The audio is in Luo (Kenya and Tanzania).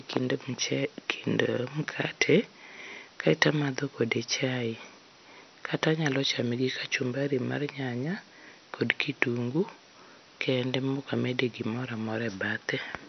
ekind mchele ekind mkate kaeto amadho kode chae kata anyalo chame gi kachumbari mar nyanya kod kitungu kende maok amede gimoro amora ebathe.